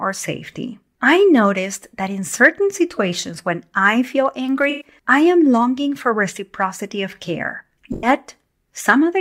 or safety. I noticed that in certain situations when I feel angry, I am longing for reciprocity of care. Yet, some other